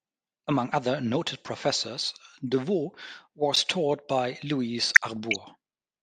Among other noted professors, Deveaux was taught by Louise Arbour.